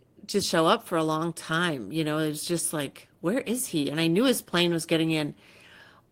just show up for a long time. You know, it was just like, where is he? And I knew his plane was getting in